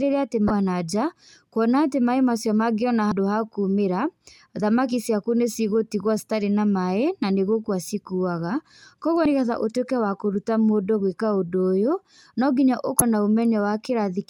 atĩ nanja kuona atĩ maĩ macio mangĩonera handũ ha kumĩra, thamaki ciaku nĩ cigũtigwo citarĩ na maĩ, na nĩgũkua cikuaga. Koguo nĩgetha ũtuĩke wa kũruta mũndũ gwĩka ũndũ ũyũ, no nginya ũkorwo na ũmenyo wa kĩrathi